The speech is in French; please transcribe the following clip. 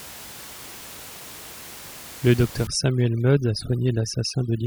Le docteur Samuel Mudd a soigné l'assassin de